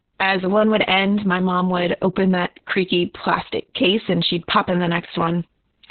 As one would end, my mom would open that creaky plastic case and she'd pop in the next one.